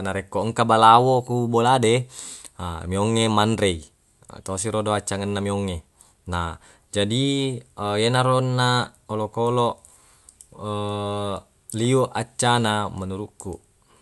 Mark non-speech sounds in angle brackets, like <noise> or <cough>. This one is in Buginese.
narekko engka balawo ku bola de <hesitation> meongnge manrei ero tosi ro amaccangenna meongnge na <hesitation> jadi yenaro onnaq olokoloq <hesitation> liweq accana menuruq kuq.